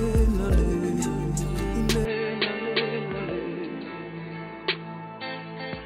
lena lena Ilena lena lena